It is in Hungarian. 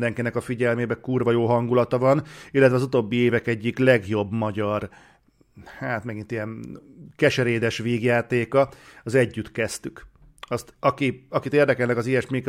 mindenkinek a figyelmébe, kurva jó hangulata van, illetve az utóbbi évek egyik legjobb magyar hát megint ilyen keserédes végjátéka, az együtt kezdtük. Azt, aki, akit érdekelnek az ilyesmik,